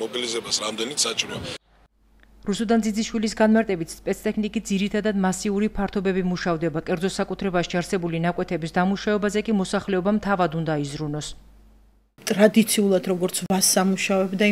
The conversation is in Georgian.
მობილიზებას, რამდენიც საჭიროა. რუსუდან ძიძიშვილის განმარტებით სპეცტექნიკი ძირითადად მასიური ფართობები მუშავდება კერძო საკუთრებაში არსებული ნაკვეთების დამუშავებაზე კი მოსახლეობამ თავად უნდა იზრუნოს ტრადიციულად როგორც ვას სამუშავებდა